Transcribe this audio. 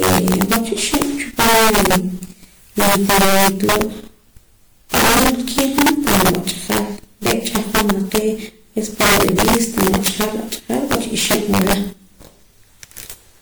wach ixib' chi paam la nitinimiit loo' pa'meer han wilkiim han tah niwach'ajal re'ka ch'ahqon taqee' pero re'ka de vista wach'ajal each'ajal wach ixib' wila